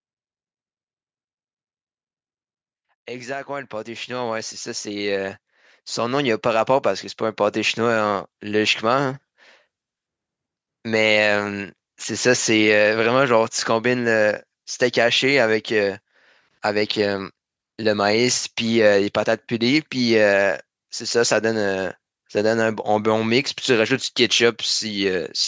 exact, ouais, le pâté chinois, ouais, c'est ça, c'est... euh, Son nom, il n'y a pas rapport parce que c'est pas un pâté chinois, hein, logiquement. hein. Mais euh, c'est ça, c'est euh, vraiment genre, tu combines le steak haché avec, euh, avec euh, le maïs, puis euh, les patates pilées, puis euh, c'est ça, ça donne, euh, ça donne un, bon un bon mix, puis tu rajoutes du ketchup si, euh, si